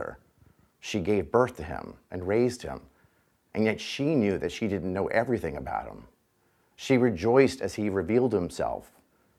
She gave birth to him and raised him, and yet she knew that she didn't know everything about him. She rejoiced as he revealed himself,